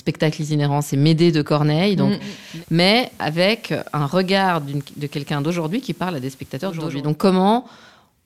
spectacle itinérant, c'est Médée de Corneille. Donc, mm. mais avec un regard de quelqu'un d'aujourd'hui qui parle à des spectateurs d'aujourd'hui. Donc, comment,